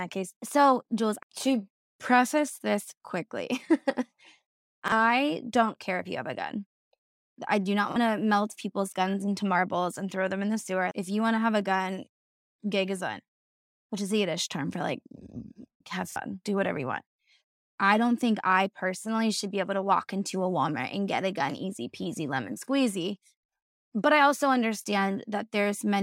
that case. So, Jules, to preface this quickly, I don't care if you have a gun. I do not want to melt people's guns into marbles and throw them in the sewer. If you want to have a gun, gegazun, which is the Yiddish term for like, have fun, do whatever you want. I don't think I personally should be able to walk into a Walmart and get a gun easy peasy lemon squeezy. But I also understand that there's many